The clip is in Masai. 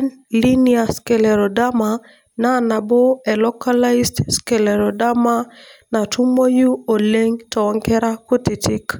Linear scleroderma na nabo e localized scleroderma, natumoyu oleng tonkera kutiti.